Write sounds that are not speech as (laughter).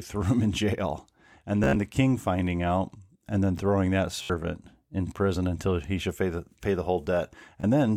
(laughs) threw him in jail. And then the king finding out and then throwing that servant in prison until he should pay the, pay the whole debt. And then